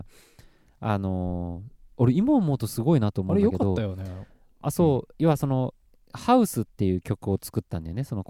あのー、俺今思うとすごいなと思うんだけどあよかったよねあそう、うん、要はその「ハウスっていう曲を作ったんだよねそのコ